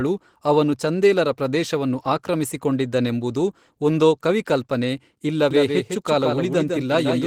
ಅವನು ಚಂದೇಲರ ಪ್ರದೇಶವನ್ನು ಆಕ್ರಮಿಸಿಕೊಂಡಿದ್ದನೆಂಬುದು ಒಂದೋ ಕವಿಕಲ್ಪನೆ ಇಲ್ಲವೇ ಹೆಚ್ಚು ಕಾಲ ಉಳಿದಂತಿಲ್ಲ ಎಂದು